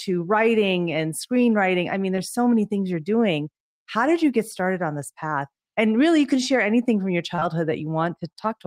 to writing and screenwriting i mean there's so many things you're doing how did you get started on this path and really, you can share anything from your childhood that you want to talk to